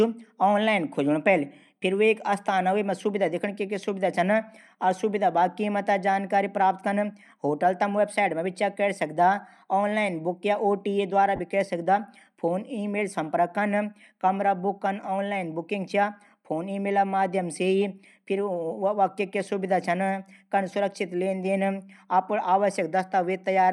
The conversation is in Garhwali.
चा। आनलाईन खूजण पैली। फिर सुविधा दिखण पैली। क्या क्या सुविधा छन। फिर कीमत पता कन। होटल बारे मा वैवसाइट पर चैक कन। आनलाइन या ओटटी से कै सकदा। ईमेल संपर्क कन।